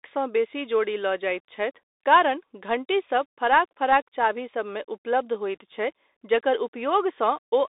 एकसँ बेसी जोड़ी लऽ जाइत छथि, कारण घण्टी सब फराक फराक चाभी सबमे उपलब्ध होइत छै जकर उपयोगसँ ओ